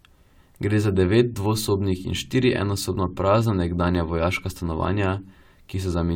Gre za devet dvosobnih in štiri enosobna prazna nekdanja vojaška stanovanja, ki so za